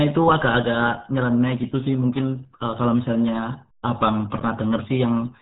itu agak-agak nyeleneh gitu sih. Mungkin eh, kalau misalnya Abang pernah denger sih yang